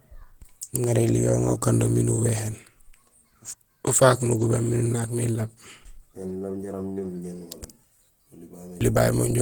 nuŋa éliw yayu ukando miin nuwéhéén ufaak nugubéén nunaak miin lab, éni laab jaraam ñul ñé nuwaléén; oli babé mé inja